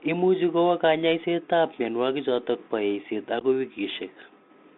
Imuchi kowa kanyaiset ap miawokik choto po eiset akoi wikishek.